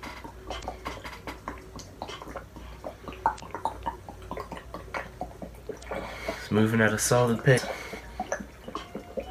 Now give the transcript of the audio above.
It's moving at a solid pace.